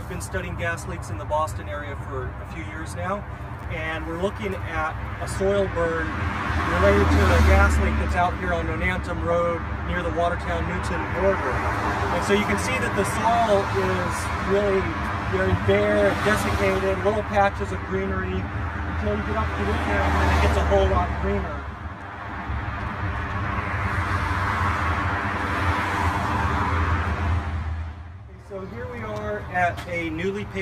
been studying gas leaks in the Boston area for a few years now. And we're looking at a soil burn related to a gas leak that's out here on Nonantum Road near the Watertown-Newton border. And so you can see that the soil is really very bare and desiccated, little patches of greenery. Until you get up to this area, and it gets a whole lot greener. at a newly